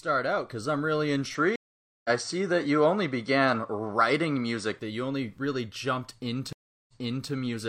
start out because I'm really intrigued. I see that you only began writing music, that you only really jumped into music